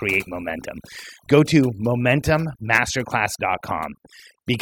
create momentum go to momentummasterclass.com